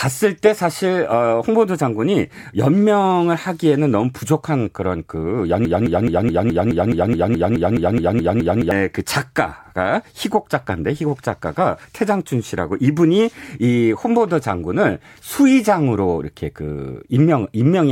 갔을 때 사실 어 홍보도 장군이 연명을 하기에는 너무 부족한 그런 그 연금을 에그 작가 작가 희곡 작가인데 희곡 작가가 태장춘 씨라고 이분이 이 홍보도 장군을 수의장으로 이렇게 그 임명 임명이